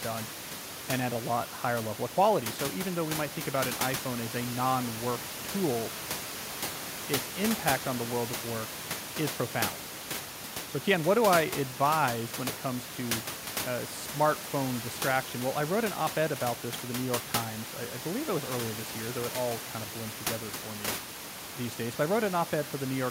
done and at a lot higher level of quality. So, even though we might think about an iPhone as a non work tool, its impact on the world of work is profound. So, Kian, what do I advise when it comes to uh, smartphone distraction. Well, I wrote an op ed about this for the New York Times. I, I, believe it was earlier this year, though it all kind of blends together for me these days. But I wrote an op ed for the New York